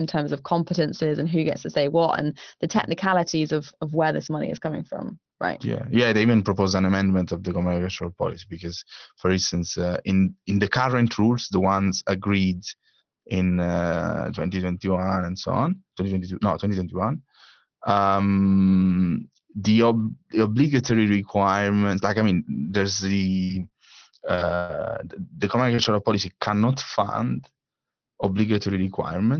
terms of competences and who gets to say what and the technicalities of, of where this money is coming from right? Yeah, yeah. They even propose an amendment of the common agricultural policy because, for instance, uh, in in the current rules, the ones agreed in uh, 2021 and so on, 2022, no, 2021. Um, the, ob- the obligatory requirements, like I mean, there's the uh, the common agricultural policy cannot fund obligatory requirements